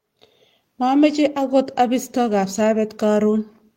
mameche akot abisto Kapsabet karon